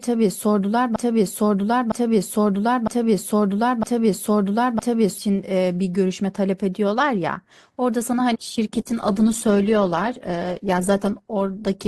tabii sordular için e, bir görüşme talep ediyorlar ya. Orada sana hani şirketin adını söylüyorlar. E, ya zaten oradaki